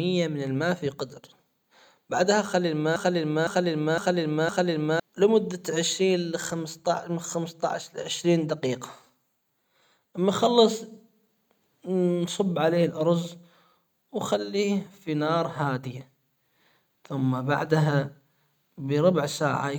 من الماء في قدر بعدها خلي الماء لمدة عشرين لخمسة عشر من خمسة عشر لعشرين دقيقة نخلص نصب عليه الارز وخليه في نار هادية ثم بعدها بربع ساعة